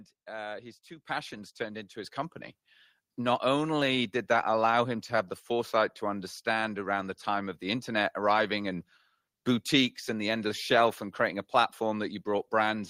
uh, his two passions turned into his company. Not only did that allow him to have the foresight to understand around the time of the internet arriving and boutiques and the endless shelf and creating a platform that you brought brands